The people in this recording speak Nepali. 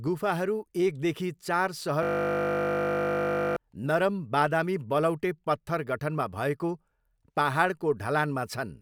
गुफाहरू एकदेखि चार सहरको नरम बादामी बलौटे पत्थर गठनमा भएको पाहाडको ढलानमा छन्।